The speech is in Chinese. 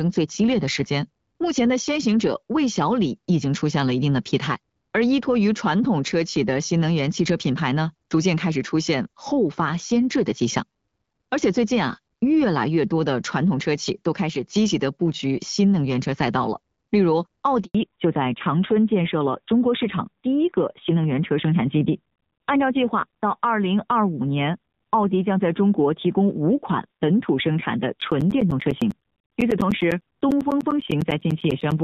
争最激烈的时间。目前的先行者魏小李已经出现了一定的疲态，而依托于传统车企的新能源汽车品牌呢，逐渐开始出现后发先至的迹象。而且最近啊，越来越多的传统车企都开始积极的布局新能源车赛道了。例如，奥迪就在长春建设了中国市场第一个新能源车生产基地。按照计划，到二零二五年，奥迪将在中国提供五款本土生产的纯电动车型。与此同时，东风风行在近期也宣